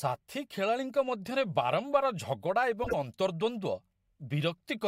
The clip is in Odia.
ସାଥୀ ଖେଳାଳିଙ୍କ ମଧ୍ୟରେ ବାରମ୍ବାର ଝଗଡ଼ା ଏବଂ ଅନ୍ତର୍ଦ୍ୱନ୍ଦ୍ୱ ବିରକ୍ତିକର